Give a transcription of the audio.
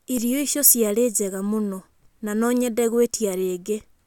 Irio icio ciarĩ njega mũno, na no nyende gwĩtĩa rĩngĩ.